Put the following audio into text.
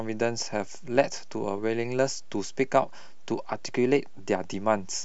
confidence have led to a willingness to speak out to articulate their demands